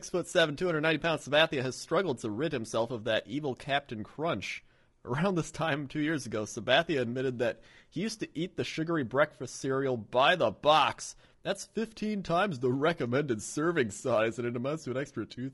foot seven, 290 pound Sabathia has struggled to rid himself of that evil Captain Crunch. Around this time, two years ago, Sabathia admitted that he used to eat the sugary breakfast cereal by the box. That's 15 times the recommended serving size, and it amounts to an extra